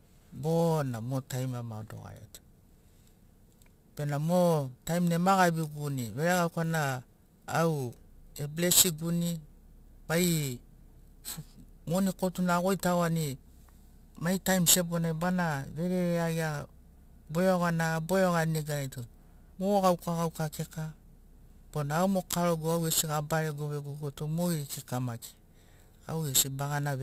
bona mo taim ma ama dogariato. Bena mo taim na ema gabiguni veregauka na au e blesiguni mai moni kotuna agoitagoani mai taim sebonai bana verere iagia boiogana a boiogani neganai tu mo gauka gauka kika bona au mo karogu au gesi gabarego vegogoto mogeri kika maki au gesi bagana